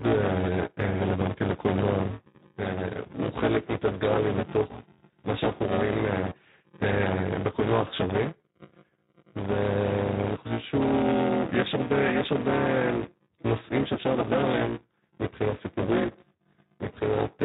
רלוונטי לקולנוע. הוא חלק אינטגרלי לתוך מה שאנחנו רואים בקולנוע העכשווי. ואני חושב שהוא, יש הרבה, יש הרבה נושאים שאפשר לדבר עליהם מבחינה סיפורית, מבחינת